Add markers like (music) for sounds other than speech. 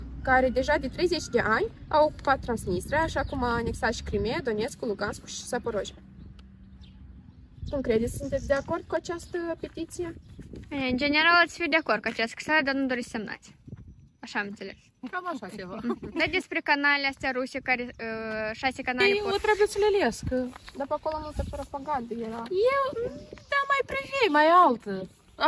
care deja de 30 de ani a ocupat Transnistria, așa cum a anexat și Crimea, Donetsk, Lugansk și Zaporoșia. Cum credeți? Sunteți de acord cu această petiție? În general ați fi de acord cu această scrisoare, dar nu doriți semnați. Așa am înțeles. Cam așa ceva. (laughs) Da despre canalele astea ruse, care, uh, șase canale Ei pot... trebuie să le les, că Dar pe acolo multă propagandă era. Eu, da, mai privi, mai altă.